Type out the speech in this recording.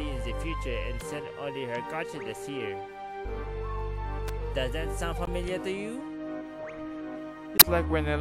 in the future and sends only her consciousness here. Does that sound familiar to you? It's like when